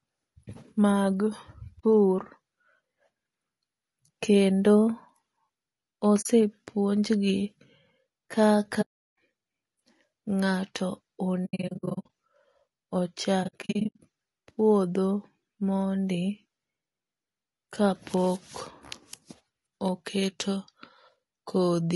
mag pur kendo osepuonj gi kaka ng'ato onego chaki puodho mondi ka pok oketo kodhi